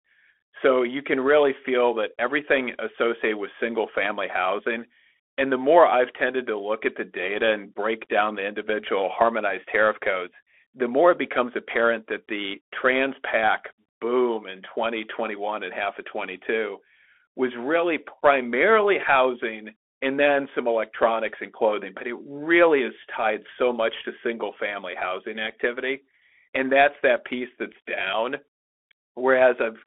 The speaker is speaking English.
So you can really feel that everything associated with single family housing and the more I've tended to look at the data and break down the individual harmonized tariff codes, the more it becomes apparent that the trans pack boom in 2021 and half of 22 was really primarily housing and then some electronics and clothing, but it really is tied so much to single family housing activity. And that's that piece that's down Whereas I've